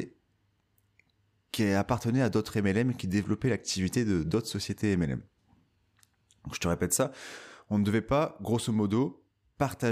qui appartenaient à d'autres MLM, qui développaient l'activité de d'autres sociétés MLM. je te répète ça, on ne devait pas, grosso modo,